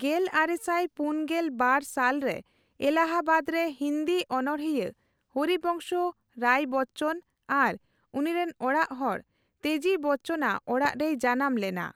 ᱜᱮᱞᱟᱨᱮᱥᱟᱭ ᱯᱩᱱᱜᱮᱞ ᱵᱟᱨ ᱥᱟᱞ ᱨᱮ ᱮᱞᱟᱦᱟᱵᱟᱫ ᱨᱮ ᱦᱤᱱᱫᱤ ᱚᱱᱚᱲᱦᱤᱭᱟᱹ ᱦᱚᱨᱤᱵᱝᱥᱚ ᱨᱟᱤ ᱵᱚᱪᱪᱚᱱ ᱟᱨ ᱩᱱᱤᱨᱮᱱ ᱚᱲᱟᱠ ᱦᱚᱲ ᱛᱮᱡᱤ ᱵᱚᱪᱪᱚᱱᱼᱟᱜ ᱚᱲᱟᱺ ᱨᱮᱭ ᱡᱟᱱᱟᱢ ᱞᱮᱱᱟ ᱾